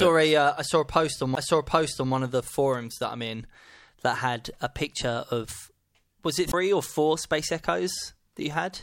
but... a uh, I saw a post on one of the forums that I'm in that had a picture of was it three or four space echoes that you had